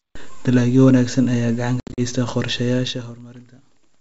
Dalagyo wanaagsan ayaa gacan ka geysta qorshayaasha horumarinta.